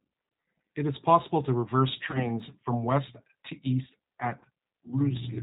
It is possible to reverse trains from west to east at Ruislip.